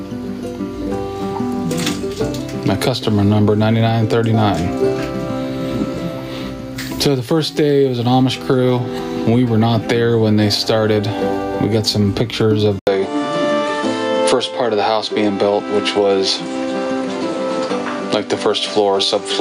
My customer number 9939. So the first day it was an Amish crew. We were not there when they started. We got some pictures of the first part of the house being built, which was like the first floor, subfloor,